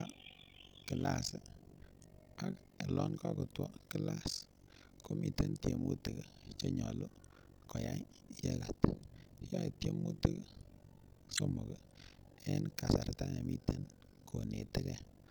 kilas ak olon ko kotwo kilas komiten tiemutik Che nyolu koyai icheget yoe tiemutik somok en kasarta nemiten konetege